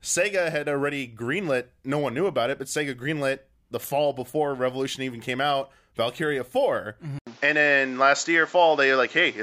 Sega had already greenlit, no one knew about it, but Sega greenlit the fall before Revolution even came out, Valkyria 4. Mm-hmm. And then last year, fall, they were like, hey,